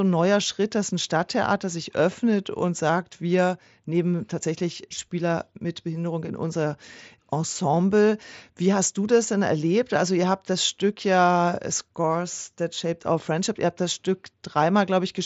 ein neuer Schritt, dass ein Stadttheater sich öffnet und sagt, wir nehmen tatsächlich Spieler mit Behinderung in unser Ensemble. Wie hast du das denn erlebt? Also ihr habt das Stück ja Scores That Shaped Our Friendship, ihr habt das Stück dreimal, glaube ich,